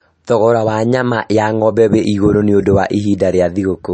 Thogora wa nyama ya ng'ombe wĩ igũrũ nĩũndũ nĩ ihinda rĩa thigũkũ